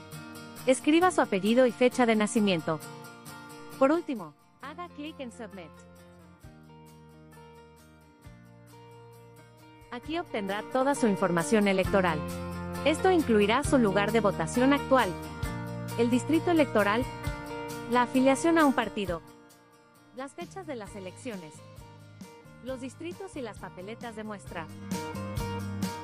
Escriba su apellido y fecha de nacimiento. Por último, haga clic en Submit. Aquí obtendrá toda su información electoral. Esto incluirá su lugar de votación actual, el distrito electoral, la afiliación a un partido, las fechas de las elecciones, los distritos y las papeletas de muestra.